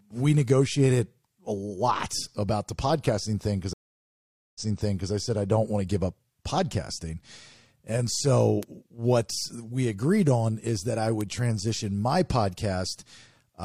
we negotiated a lot about the podcasting thing because I said I don't want to give up podcasting. And so what we agreed on is that I would transition my podcast,